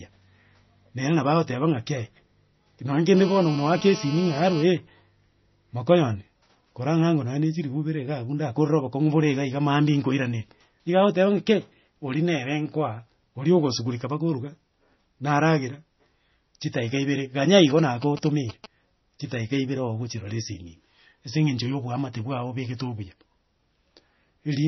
na ere nabo agoteba ng'a kei, ki nonye kende bono na oeaka esimi ng'a aroo eh, mokoyone, korang'a ango nonye na echiribu ibere iga abwo ndakorera obokong'u bore igaiga mambia nkoiraneri, iga agoteba ng'a kei, oria nere nkoa, oria okosugurika mpaka oruga, naragera, chidaeka ibere, ganya igo nagootomeire, chidaeka ibere oogochirora esimi ime, ase eng'encho ya oboamate bwago obegete obuya erinde,